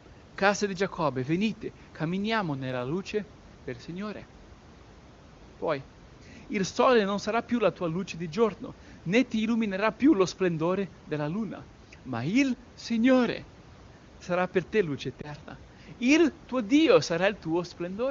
casa di Giacobbe, venite, camminiamo nella luce del Signore. Poi, il sole non sarà più la tua luce di giorno, né ti illuminerà più lo splendore della luna, ma il Signore sarà per te luce eterna. Il tuo Dio sarà il tuo splendore.